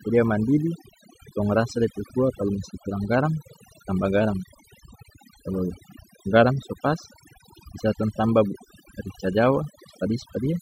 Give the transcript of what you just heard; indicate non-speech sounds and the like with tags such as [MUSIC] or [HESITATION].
dia mandidih [NOISE] tong rasa dia pe kuah kalu masih kurang garam tambah garam [NOISE] kalu [HESITATION] garam so pas [NOISE] sisa tong tambah [HESITATION] rica jawa kas padis pa dia